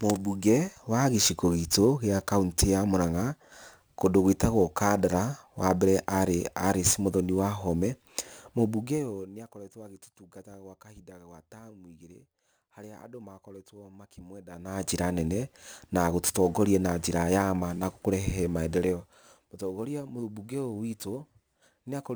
Mũmbunge wa gĩcigo gitũ gĩa kauntĩ ya Mũranga, kũndũ gwĩtagũo Kandara, wambere arĩ Alice Mũthoni Wahome. Mũmbunge ũyũ nĩ akoretwo agĩtũtungata gwa kahinda ga tamu ingĩrĩ, harĩa andũ makoretwo makĩmwenda na njĩra nene, na gũtũtongoria na njĩra ya ma, na kũrehe maendeleo. Mũtongoria mũmbunge ũyũ witũ, nĩ akorirwo